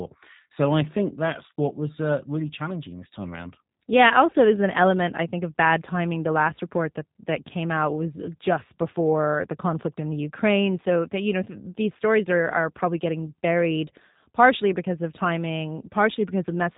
so i think that's what was uh, really challenging this time around yeah, also there's an element I think of bad timing. The last report that that came out was just before the conflict in the Ukraine, so that you know th- these stories are are probably getting buried partially because of timing, partially because of messaging,